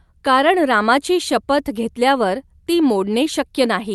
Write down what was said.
कारण रामाची शपथ घेतल्यावर ती मोडणे शक्य नाही.